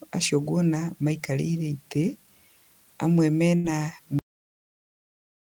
acio nguona maikarĩire itĩ, amwe mena